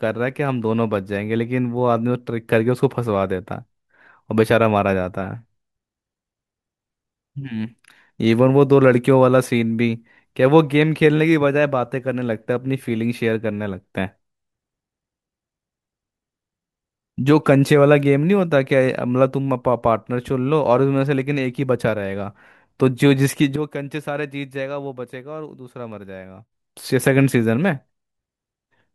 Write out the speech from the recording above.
कर रहा है कि हम दोनों बच जाएंगे लेकिन वो आदमी ट्रिक करके उसको फंसवा देता है और बेचारा मारा जाता हम्म इवन वो दो लड़कियों वाला सीन भी क्या वो गेम खेलने की बजाय बातें करने लगते हैं अपनी फीलिंग शेयर करने लगते हैं जो कंचे वाला गेम नहीं होता क्या ये, मतलब तुम अपना पार्टनर चुन लो और उसमें से लेकिन एक ही बचा रहेगा तो जो जिसकी जो कंचे सारे जीत जाएगा वो बचेगा और दूसरा मर जाएगा सेकंड सीजन में